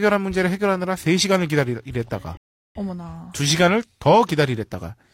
결함 문제를 해결하느라 3시간을 기다리랬다가 어머나. 2시간을 더 기다리랬다가